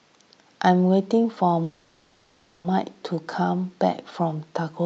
I'm waiting for Mikel to come back from